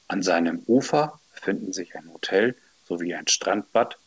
An seinem Ufer befinden sich ein Hotel sowie ein Strandbad